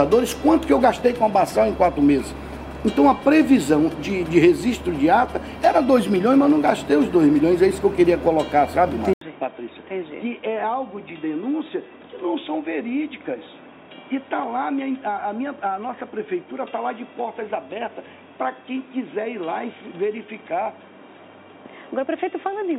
quanto que eu gastei com a Bassal em quatro meses. Então a previsão de, de registro de ata era 2 milhões, mas não gastei os 2 milhões. É isso que eu queria colocar, sabe, Entendi. Patrícia? Entendi. Que é algo de denúncia que não são verídicas. E está lá, a, minha, a, minha, a nossa prefeitura está lá de portas abertas para quem quiser ir lá e verificar. Agora, prefeito, falando em